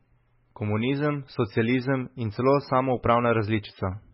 Komunizem, socializem in celo samoupravna različica.